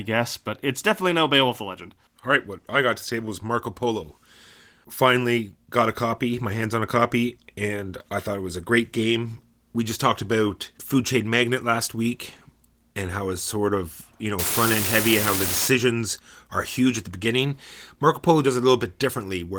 guess, but it's definitely no Beowulf the Legend. All right, what I got to say was Marco Polo. Finally, got a copy, my hands on a copy, and I thought it was a great game. We just talked about Food Chain Magnate last week and how it's sort of, you know, front end heavy and how the decisions are huge at the beginning. Marco Polo does it a little bit differently